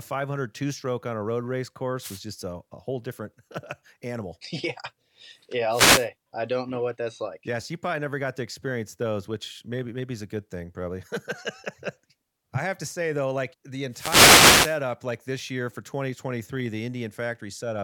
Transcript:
500 two stroke on a road race course was just a, a whole different animal. Yeah, yeah, I'll say I don't know what that's like. Yes, yeah, so you probably never got to experience those, which maybe maybe is a good thing, probably. I have to say though, like the entire setup, like this year for 2023, the Indian factory setup,